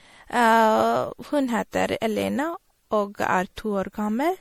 Hun heter Elena og er to år gammel.